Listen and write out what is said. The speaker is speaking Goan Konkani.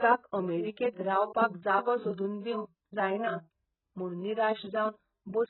पुताक अमेरिकेंत रावपाक जागो सोदून दिवंक जायना म्हूण निराश जावन